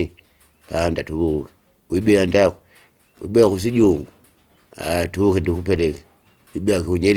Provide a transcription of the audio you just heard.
panda tuwuke wibea ndakwe, wibea kusijungu tuvuke tukupeleke ibea kunyerika